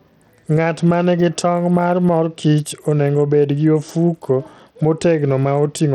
Ng'at ma nigi tong' mar mor kich onego obed gi ofuko motegno ma oting'o